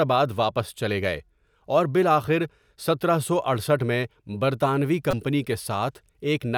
حیدرآباد واپس چلے گئے اور بالآخر ستارہ سو اٹھسٹھ میں برطانوی کمپنی کے ساتھ ایک نئے